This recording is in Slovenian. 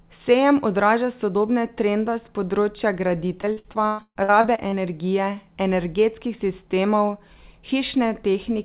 Sejem odraža sodobne trende s področja graditeljstva, rabe energije, energetskih sistemov, hišne tehnike